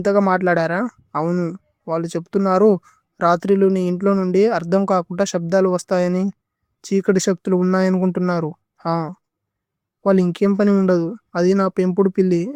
ക മത്ലദ രഹ। ഔനു വലു ഛേപ്പിതുനരോ രത്രിലു നി। ഇന്തു ലുന്ദി അര്ധമ് ക കുത ശബ്ദ ലു। വസ്ഥയനി ഛ്ഹീകദി ശക്ഥ്ലു ഉന്ന ഏഅമന്നരോ। ഔനു വലു ഇന്കിയേ മനി ഉന്ദധു അധി ന। പേമ്പുദു പിലി